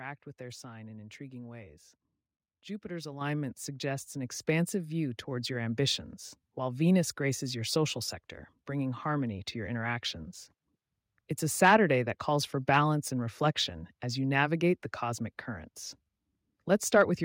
interact with their sign in intriguing ways. Jupiter's alignment suggests an expansive view towards your ambitions, while Venus graces your social sector, bringing harmony to your interactions. It's a Saturday that calls for balance and reflection as you navigate the cosmic currents. Let's start with